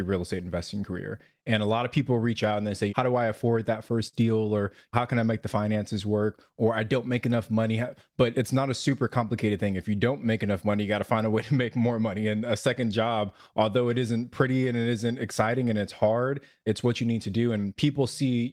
real estate investing career. And a lot of people reach out and they say, How do I afford that first deal? Or how can I make the finances work? Or I don't make enough money. But it's not a super complicated thing. If you don't make enough money, you got to find a way to make more money. And a second job, although it isn't pretty and it isn't exciting and it's hard, it's what you need to do. And people see